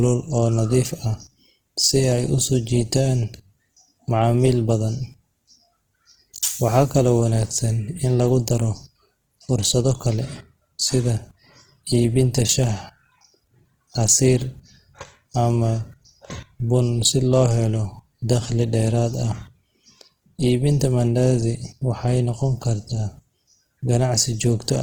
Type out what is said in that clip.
kulul, oo nadiif ah si ay u soo jiitaan macaamiil badan. Waxaa kaloo wanaagsan in lagu daro fursado kale sida iibinta shaah, casiir, ama bun si loo helo dakhli dheeraad ah. Iibinta mandazi waxay noqon kartaa ganacsi joogto